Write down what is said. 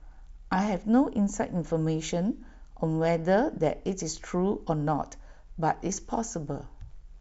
I have no inside information on whether that IT is true or not but it's possible